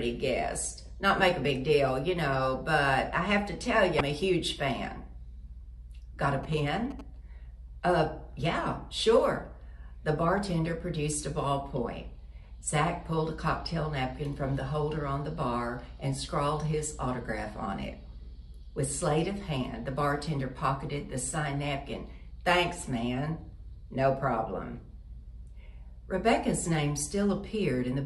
guests, not make a big deal, you know, but I have to tell you, a huge fan. Got a pen? Uh, yeah, sure. The bartender produced a ballpoint. Zach pulled a cocktail napkin from the holder on the bar and scrawled his autograph on it. With sleight of hand, the bartender pocketed the signed napkin. Thanks, man. No problem. Rebecca's name still appeared in the